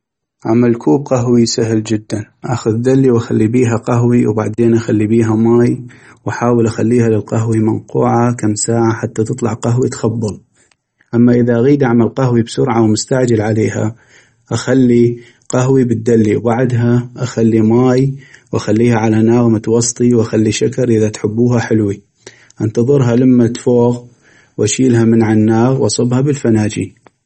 عمل كوب قهوي سهل جداً ، أخذ دلي واخلي بيها قهوي وبعدين اخلي بيها ماي واحاول اخليها للقهوي منقوعة كم ساعة حتى تطلع قهوي تخبل ، أما إذا اغيد اعمل قهوي بسرعة ومستعجل عليها ، اخلي قهوي بالدلي وبعدها اخلي ماي واخليها على ناغ متوسطي واخلي شكر اذا تحبوها حلوي ، انتظرها لما تفوغ واشيلها من عالناغ واصبها بالفناجين.